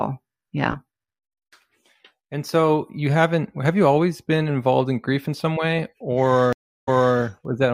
yeah and so you haven't have you always been involved in grief in some way or was that